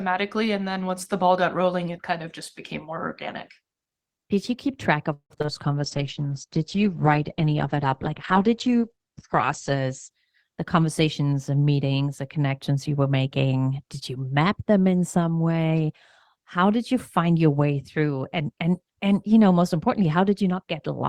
systematically and then once the ball got rolling it kind of just became more organic did you keep track of those conversations did you write any of it up like how did you process, the conversations and meetings, the connections you were making? Did you map them in some way? How did you find your way through? And and and you know, most importantly, how did you not get